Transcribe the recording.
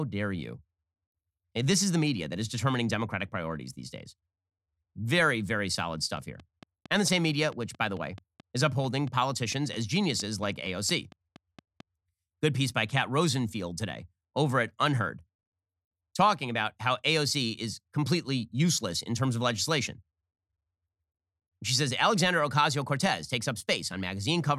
dare you? And this is the media that is determining Democratic priorities these days. Very, very solid stuff here. And the same media, which, by the way, is upholding politicians as geniuses like AOC. Good piece by Kat Rosenfield today over at UnHerd, talking about how AOC is completely useless in terms of legislation. She says Alexander Ocasio Cortez takes up space on magazine covers,